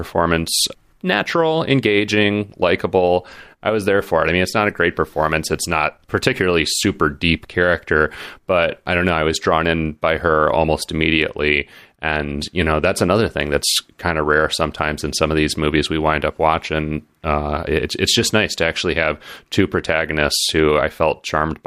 performance natural, engaging, likable. I was there for it. I mean, it's not a great performance. It's not particularly super deep character, but I don't know. I was drawn in by her almost immediately. And, you know, that's another thing that's kind of rare sometimes in some of these movies we wind up watching. Uh, it's, it's just nice to actually have two protagonists who I felt charmed